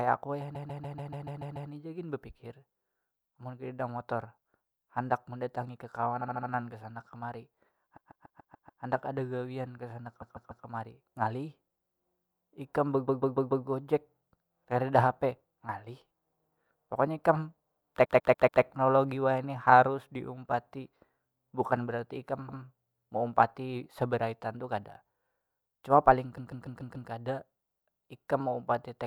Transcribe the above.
kaya aku wayahini ja gin bapikir, mun kadada motor handak mendatangi kakawanan kesana kemari handak ada gawian kasana kamari ngalih, ikam begojek kadada hp ngalih, pokoknya kam teknologi wayahini harus diumpati bukan berarti ikam meumpati seberaitan tu kada cuma paling kada ikam meumpati